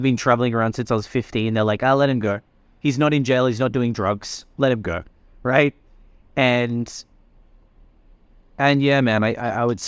been traveling around since I was 15. They're like, I'll ah, let him go. He's not in jail. He's not doing drugs. Let him go. Right. And, and yeah, man, I, I would